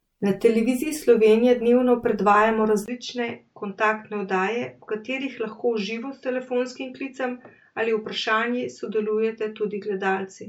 Na Televiziji Slovenija dnevno predvajamo različne kontaktne oddaje, v katerih lahko v živo s telefonskim klicem in vprašanji sodelujete tudi gledalci.